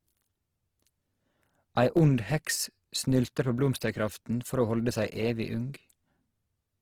Ei ond heks snylter på blomsterkraften for å holde seg evig ung.